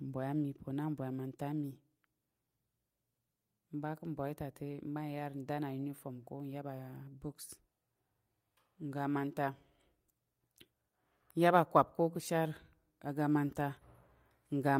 ngbwai amə, uvo a ngdan a "uniform" ko, ng yap a "books" ngga amanta. Ng yap a kwap ko kə shar aga amanta ng ga